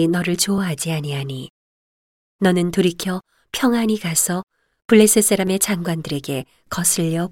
너를 좋아하지 아니하니 너는 돌이켜 평안히 가서 블레셋 사람의 장관들에게 거슬려